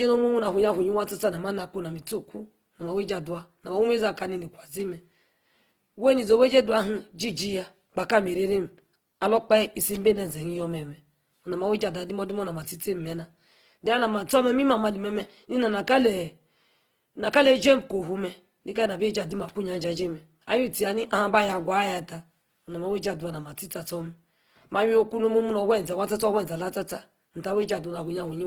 nomu. na afunyi. afuyi waa tah-tah. nami. anah akpo. namí itíe oh. oku nam. awey-ejie adaw. awí-ímeȝí aka ni. kwa-aȝi meh. wey iȝi owey-jie daw him jíĵíe yaa gbaka. ami-erey-rehim. ovor okpehe. ísim ebi ende-ofue-ȝe mah. kí yor memeh. nami awey j́ie adaw. dumu-dumu nami ator na meh. den alah mah stor meh īmimeh. ali memeh ni-nah. kalegem. ko-huu meh. nkí alah ba ejie adim ko huu meh. awiu tei yaa na. ahim aba. ayor agu. ayatah. nami awey j́íe adaw. nami. atie tsor. atsor meh. mah wi-oku. nor. ofue-eȝe. amah. tsa-tsa ntah awej́ie adu nah awiniyi